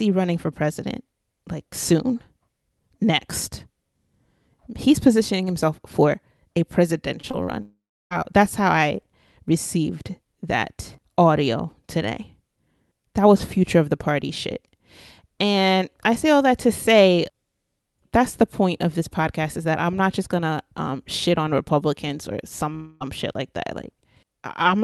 running for president like soon, next. He's positioning himself for a presidential run. how that's how I received that audio today. That was future of the party shit. And I say all that to say that's the point of this podcast is that I'm not just gonna um, shit on Republicans or some dumb shit like that. Like I- am